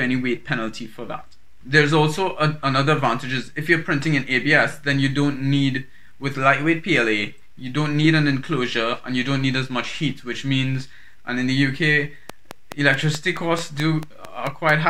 any weight penalty for that. There's also a, another advantage is if you're printing in ABS, then you don't need with lightweight PLA, you don't need an enclosure and you don't need as much heat, which means and in the UK electricity costs do are quite